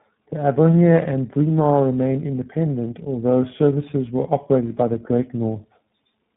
The Aboyne and Braemar remained independent, although services were operated by the Great North.